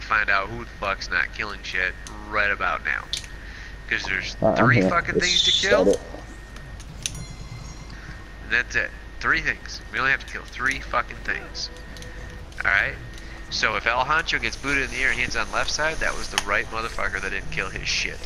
find out who the fuck's not killing shit right about now. Because there's uh, three fucking Just things to kill. It. And that's it. Three things. We only have to kill three fucking things. Alright? So if El Hancho gets booted in the air and ends on left side, that was the right motherfucker that didn't kill his shit.